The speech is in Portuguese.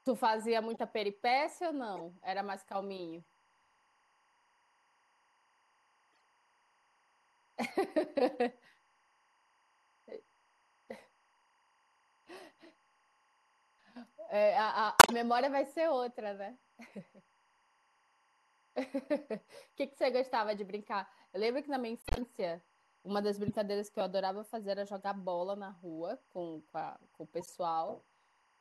Tu fazia muita peripécia ou não? Era mais calminho? É, a, a a memória vai ser outra, né? O que que você gostava de brincar? Eu lembro que na minha infância, uma das brincadeiras que eu adorava fazer era jogar bola na rua com, com, a- com o pessoal.